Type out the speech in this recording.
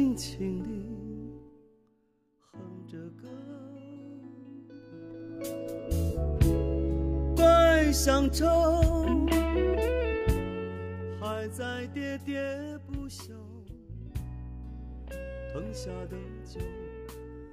轻地哼着歌？怪乡愁还在喋喋不休。吞下的酒，